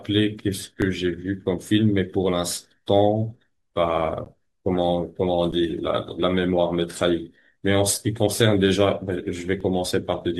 rappeler qu'est-ce que j'ai vu comme film, mais pour l'instant, bah, comment, comment on dit, la, la mémoire me trahit. Mais en ce qui concerne déjà, bah, je vais commencer par te